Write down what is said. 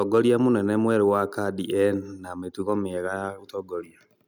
mũtongoria mũnene mwerũ wa khadi ena mĩtugo miega ya ũtongoria